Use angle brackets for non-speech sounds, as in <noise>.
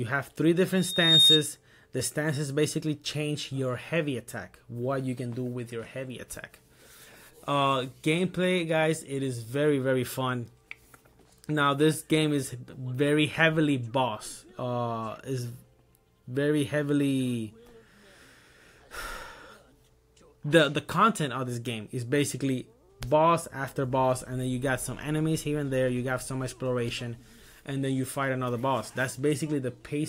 have three different stances. The stances basically change your heavy attack, what you can do with your heavy attack. Uh, gameplay, guys, it is very, very fun. Now this game is very heavily boss. Uh, is very heavily <sighs> the the content of this game is basically boss after boss, and then you got some enemies here and there. You got some exploration, and then you fight another boss. That's basically the pacing